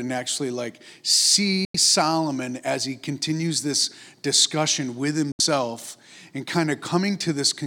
and actually like see Solomon as he continues this discussion with himself and kind of coming to this